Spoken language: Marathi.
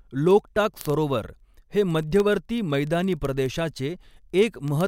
लोकटाक सरोवर हे मध्यवर्ती मैदानी प्रदेशाचे एक